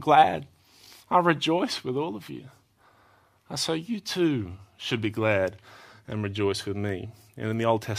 glad. I rejoice with all of you. I so you too should be glad and rejoice with me. And in the Old